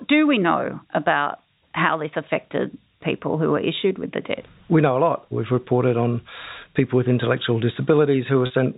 do we know about how this affected people who were issued with the debt? We know a lot. We've reported on people with intellectual disabilities who were sent